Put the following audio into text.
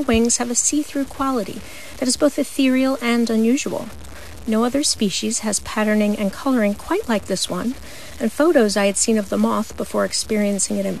wings have a see through quality that is both ethereal and unusual. No other species has patterning and coloring quite like this one, and photos I had seen of the moth before experiencing it in